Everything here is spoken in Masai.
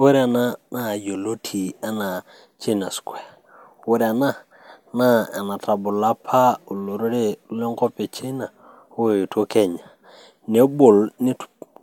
Ore ena naa yioloti enaa china square ore ena naa enatabolo olorere lenkop e China oetuo Kenya nebol